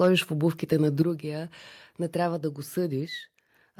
сложиш в обувките на другия, не трябва да го съдиш,